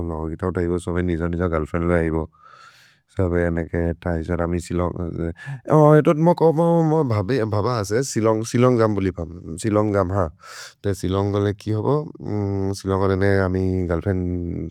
लोगत् गितओ त हिबो, सोमे निस निस गिर्ल्फ्रिएन्द् दो त हिबो। सबे अनेके त हि सद अमि सिलोन्ग्। एतो म भब असे, सिलोन्ग् जम् बुलिपम्। सिलोन्ग् जम् ह। ते सिलोन्ग् गने की होबो? सिलोन्ग् गने ने अमि गिर्ल्फ्रिएन्द्,